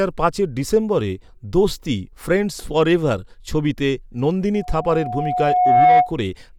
পাঁচের ডিসেম্বরে 'Dosti friends forever' ছবিতে নন্দিনী থাপারের ভূমিকায় অভিনয় করে